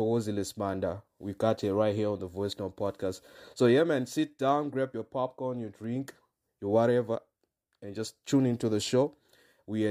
Sithokozile Sibanda. We got her right here on the Voice Note podcast. So, yeah, man, sit down, grab your popcorn, your drink, your whatever, and just tune into the show we had